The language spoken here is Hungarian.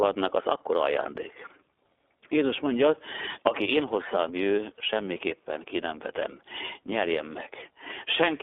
befogadnak, az akkora ajándék. Jézus mondja, aki én hozzám jő, semmiképpen ki nem vetem. nyerjem meg. Senkit